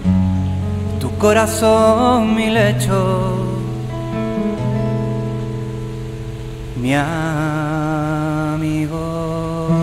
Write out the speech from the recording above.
tu corazón mi lecho, mi amigo.